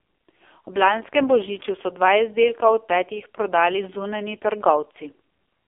Ob lanskem božiču so dva izdelka od petih prodali zunanji trgovci.